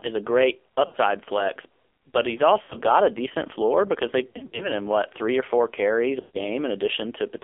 is a great upside flex but he's also got a decent floor because they've been giving him what three or four carries game in addition to